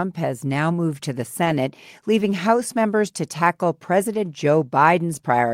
has now moved to the Senate, leaving House members to tackle President Joe Biden's priority,